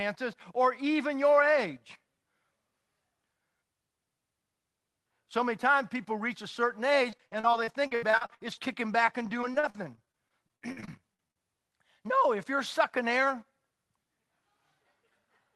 or even your age. So many times people reach a certain age and all they think about is kicking back and doing nothing. no, if you're sucking air,